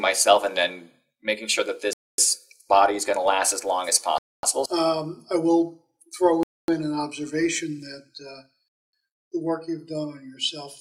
myself and then making sure that this body is going to last as long as possible. Um, I will throw in an observation that uh, the work you've done on yourself